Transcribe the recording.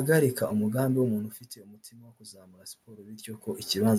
batahagarika umugambi w’umuntu ufite umutima wo kuzamura siporo bityo ko ikibanza